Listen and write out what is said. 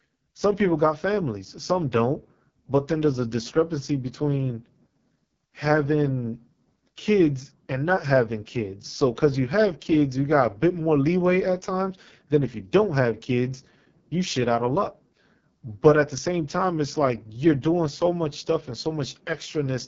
Some people got families, some don't. But then there's a discrepancy between having kids and not having kids. So, because you have kids, you got a bit more leeway at times than if you don't have kids, you shit out of luck. But at the same time, it's like you're doing so much stuff and so much extraness